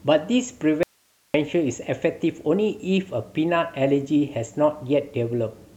but this preventive measure is effective only if a peanut allergy has not yet developed